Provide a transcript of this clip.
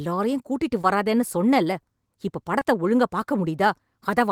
எல்லாரையும் கூட்டிட்டு வராதேன்னு சொன்னேல... இப்ப படத்த ஒழுங்காப் பாக்க முடியுதா... அத